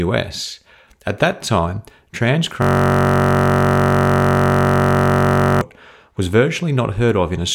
US. At that time, transcranial short, was virtually not heard of in